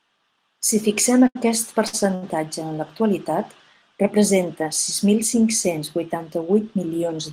Si fixem aquest percentatge en l'actualitat, representa sis mil cinc-cents huitanta-huit milions